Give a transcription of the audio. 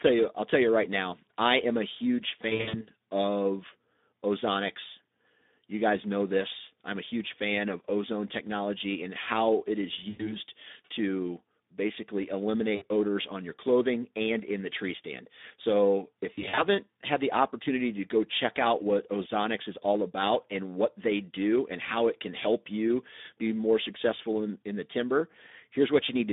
tell you, I'll tell you right now, I am a huge fan of ozonics. You guys know this. I'm a huge fan of ozone technology and how it is used to basically eliminate odors on your clothing and in the tree stand. So, if you haven't had the opportunity to go check out what Ozonics is all about and what they do and how it can help you be more successful in, in the timber, here's what you need to